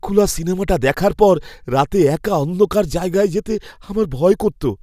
Dracula সিনেমাটা দেখার পর রাতে একা অন্ধকার জায়গায় যেতে আমার ভয় করত।